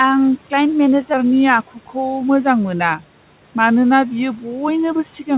आं क्लाइन्ट मेनेजारनि आखुखौ मोजां मोना, मानोना बियो बयनिबो सिगाङाव